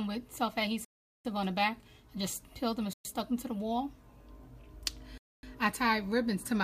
with self-adhesive on the back. I just peeled them and stuck them to the wall. I tied ribbons to my